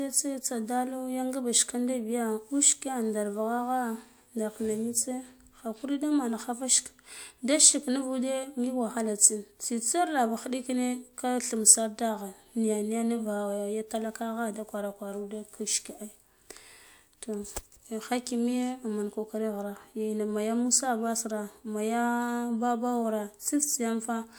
tsiya dalo yanga ba shikan da biya ndar vugha gha nder khina mitse khakuri daman kha fa shik da shik nu ude ngik wahala intsin tsitsi lara khiɗikere ka thum sir da gare niya niya yara talakakha ghwa ghwar ude ya shike ai toh ya hakimiye kokari ya ghrar ma ya musa abbasra ma ya babawora tsitsi yam fa